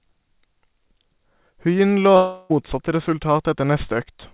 Huynh lover motsatt resultat etter neste økt.